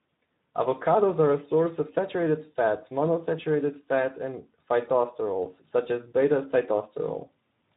Avocados are a source of saturated fat, monounsaturated fat and phytosterols, such as beta-sitosterol.